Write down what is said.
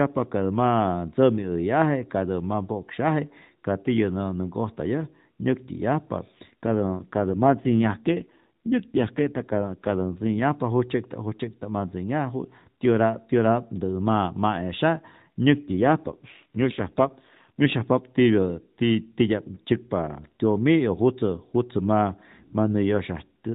katä ma ntzämi'äyaje', katä ma mpo'ksyaje, katiyänatä nä nkojtayaj nyäktyäyajpa, katä katä ntzinyajke' nyäktyäyajke'ta katä katä ntzinyajpa, jujtzye'ta'p jujtzye'kta'p ma ntzinhyaj ju tiora' tioraktä ma ma e'sya' nyäktyäyajpa, myusyajpa'p myusyajpa'p tipyä titya'p tzäkpa kyomi' o jutzä jutzä ma ma näyosyaj tä'